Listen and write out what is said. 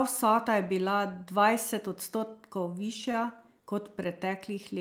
vsota je bila dvajset odstotkov višja kot v preteklih